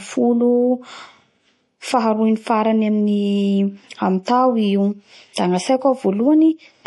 ambifolo faha roy ny farany amy amy tao i io da gnatsaiko ao voalohany